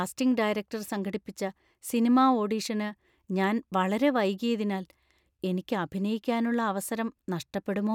casting director സംഘടിപ്പിച്ച cinema ഓഡിഷന് ഞാൻ വളരെ വൈകിയതിനാൽ എനിക്ക് അഭിനയിക്കാനുള്ള അവസരം നഷ്ടപ്പെടുമോ